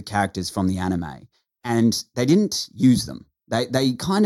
characters from the anime and they didn't use them. They they kind